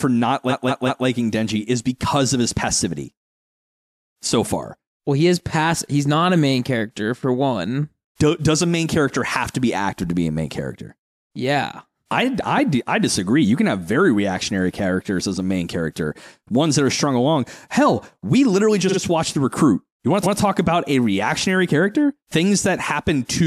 for not liking Denji is because of his passivity so far. Well, he is pass. He's not a main character for one. Do, does a main character have to be active to be a main character? Yeah. I, I, I disagree. You can have very reactionary characters as a main character, ones that are strung along. Hell, we literally just watched The Recruit. You want to talk about a reactionary character? Things that happen to